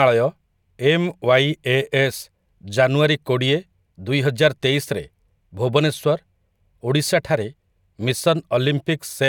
MYAS. January କୋଡ଼ିଏ, ଦୁଇହଜାର ତେଇଶରେ ଭୁବନେଶ୍ୱର, ଓଡ଼ିଶା ଠାରେ ମିଶନ ଅଲିମ୍ପିକ୍‌ ସେଲ